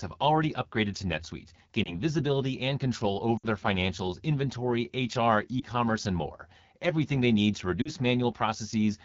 have already upgraded to NetSuite, gaining visibility and control over their financials, inventory, HR, e commerce, and more. Everything they need to reduce manual processes,